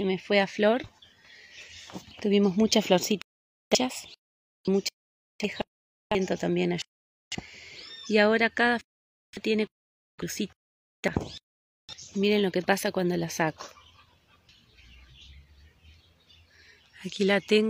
me fue a flor. Tuvimos muchas florcitas, muchas cejas, también allá. Y ahora cada flor tiene crucita. Miren lo que pasa cuando la saco. Aquí la tengo,